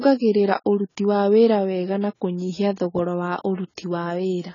Ciongagĩrĩra ũruti wa wĩra wega na kũnyihia thogora wa ũruti wa wĩra.